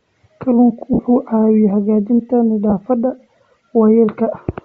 Kalluunku wuxuu caawiyaa hagaajinta nafaqada waayeelka.